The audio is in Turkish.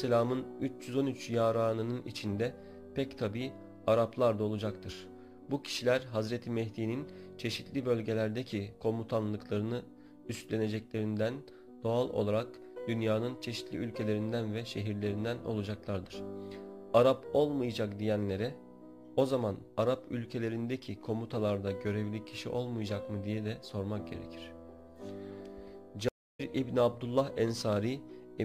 aleyhisselamın 313 yaranının içinde pek tabi Araplar da olacaktır. Bu kişiler Hazreti Mehdi'nin çeşitli bölgelerdeki komutanlıklarını üstleneceklerinden doğal olarak dünyanın çeşitli ülkelerinden ve şehirlerinden olacaklardır. Arap olmayacak diyenlere o zaman Arap ülkelerindeki komutalarda görevli kişi olmayacak mı diye de sormak gerekir. Cabir İbn Abdullah Ensari